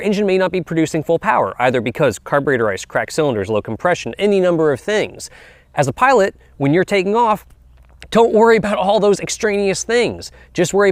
engine may not be producing full power, either because carburetor ice, cracked cylinders, low compression, any number of things. As a pilot, when you're taking off, don't worry about all those extraneous things. Just worry